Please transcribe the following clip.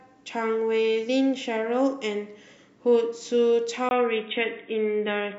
Chan Wei Ling Cheryl and Hu Tsu Tau Richard in the